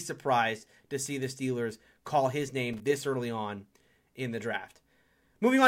surprised to see the Steelers call his name this early on in the draft. Moving on